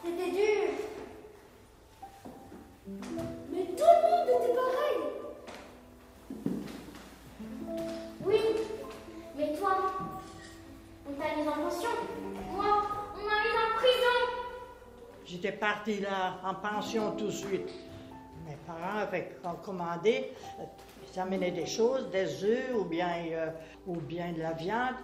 là en pension tout de suite. Mes parents avaient commandé, ils euh, amenaient des choses, des œufs ou bien, euh, ou bien de la viande